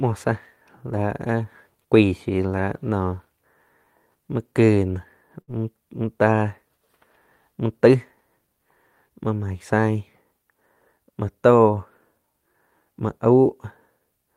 muoh sáh láh áh cuaig shiuh la noh muo kiih noh muo táh, muo taig, muo main zain, muo tóh, muo aug,